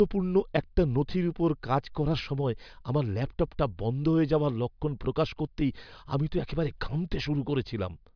একটা নথির ওপর কাজ করার সময় আমার ল্যাপটপটা বন্ধ হয়ে যাওয়ার লক্ষণ প্রকাশ করতেই আমি তো একেবারে ঘামতে শুরু করেছিলাম।